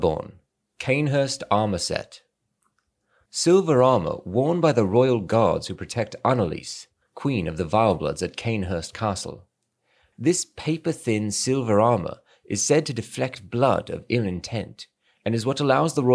Bloodborne, Cainhurst armor set. Silver armor worn by the royal guards who protect Annalise, Queen of the Vilebloods at Cainhurst Castle. This paper thin silver armor is said to deflect blood of ill intent, and is what allows the